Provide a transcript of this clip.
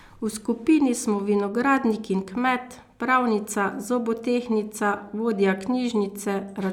V skupini smo vinogradnik in kmet, pravnica, zobotehnica, vodja knjižnice,